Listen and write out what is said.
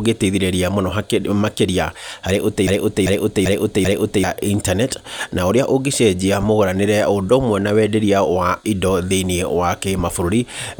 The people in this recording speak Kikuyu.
ũgĩteithĩrĩria mũno makĩria harĩ ũteithania cia internet na ũrĩa ũngĩcenjia mũgũranĩre o ũndũ ũmwe na wenderia wa indo thĩiniĩ wa kĩmabũrũri, na